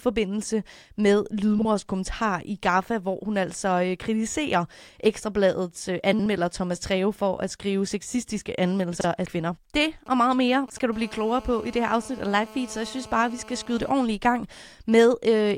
forbindelse med Lydmors kommentar i GAFA, hvor hun altså øh, kritiserer Ekstrabladets øh, anmelder Thomas Treve for at skrive sexistiske anmeldelser af kvinder. Det og meget mere skal du blive klogere på i det her afsnit af Live Feed, så jeg synes bare, at vi skal skyde det ordentligt i gang med øh,